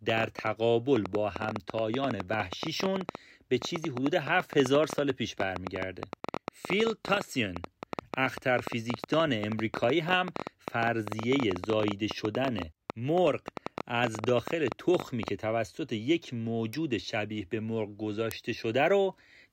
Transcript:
در تقابل با همتایان وحشیشون به چیزی حدود 7000 سال پیش برمیگرده فیل تاسیون اختر فیزیکدان امریکایی هم فرضیه زاییده شدن مرغ از داخل تخمی که توسط یک موجود شبیه به مرغ گذاشته شده رو